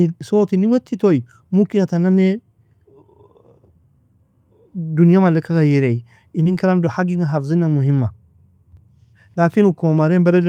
inn sowat ini weti toy mumkina ta nane dunya maleka ghayirei, inin karam ido hag inga hafzina muhimma. Lakin u kumarein beledila